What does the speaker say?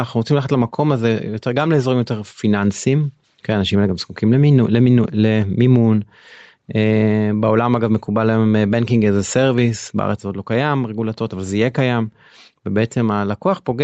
רוצים ללכת למקום הזה יותר גם לאזורים יותר פיננסיים. כן, אנשים האלה גם זקוקים למינו, למינו, למימון. אה, בעולם אגב מקובל היום בנקינג איזה סרוויס בארץ עוד לא קיים רגולטות אבל זה יהיה קיים. ובעצם הלקוח